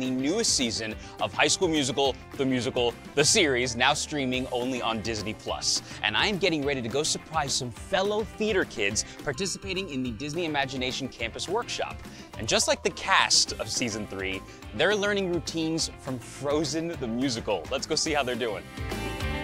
the newest season of High School Musical, the musical, the series, now streaming only on Disney Plus. And I am getting ready to go surprise some fellow theater kids participating in the Disney Imagination Campus Workshop. And just like the cast of season three, they're learning routines from Frozen the musical. Let's go see how they're doing.